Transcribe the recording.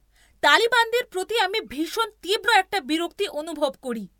তালিবানদের প্রতি আমি ভীষণ তীব্র একটা বিরক্তি অনুভব করি।